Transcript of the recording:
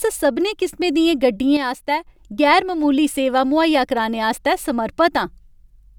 सभनें किसमें दियें गड्डियें आस्तै गैर ममूली सेवा मुहैया कराने आस्तै समर्पत आं।